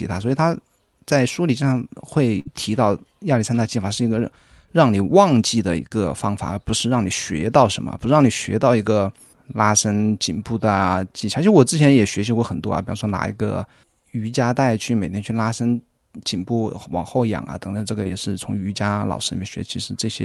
它。所以他在书里这样会提到，亚历山大技法是一个让你忘记的一个方法，而不是让你学到什么，不是让你学到一个拉伸颈部的技巧。其实我之前也学习过很多啊，比方说拿一个。瑜伽带去每天去拉伸颈部往后仰啊等等，这个也是从瑜伽老师里面学。其实这